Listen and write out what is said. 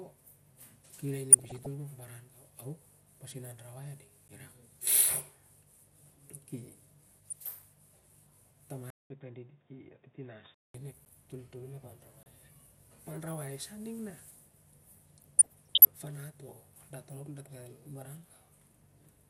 ki lainim pas itol kok baran ao pasin anrawai a ding irak, taman ap eh tandit dra ki atitinas tar i onep toltol onep anrawai, ep anrawai gah ning nah ep fanat oh dat rop dat el